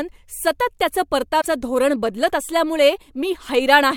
सतत त्याचं परताव्याचं धोरण बदलत असल्यामुळं मी हैराण